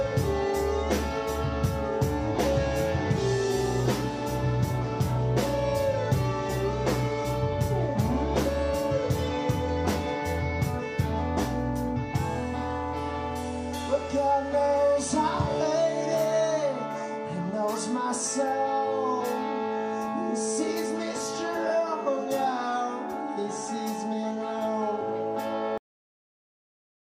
God knows I hate He knows my soul He sees me strung out He sees me now always